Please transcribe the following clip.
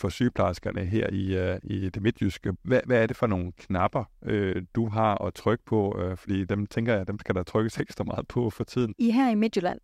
for sygeplejerskerne her i, øh, i det midtjyske. Hvad, hvad er det for nogle knapper, øh, du har at trykke på? Øh, fordi dem tænker jeg, dem skal der trykkes ekstra meget på for tiden. I her i Midtjylland,